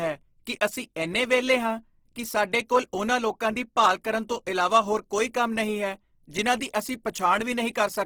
ਹੈ ਕੀ ਅਸੀਂ ਇੰਨੇ ਵਿਹਲੇ ਹਾਂ ਕੀ ਸਾਡੇ ਕੋਲ ਉਨ੍ਹਾਂ ਲੋਕਾਂ ਦੀ ਭਾਲ ਕਰਨ ਤੋਂ ਇਲਾਵਾ ਹੋਰ ਕੋਈ ਕੰਮ ਨਹੀਂ ਹੈ ਜਿਨ੍ਹਾਂ ਦੀ ਅਸੀਂ ਪਛਾਣ ਵੀ ਨਹੀਂ ਕਰ